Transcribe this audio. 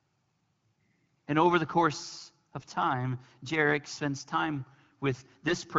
And over the course of time, Jarek spends time with this